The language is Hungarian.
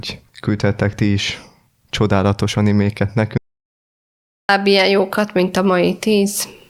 küldhettek ti is csodálatos animéket nekünk. Legalább ilyen jókat, mint a mai tíz.